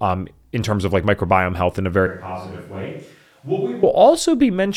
um, in terms of like microbiome health in a very positive way. What we will also be mentioning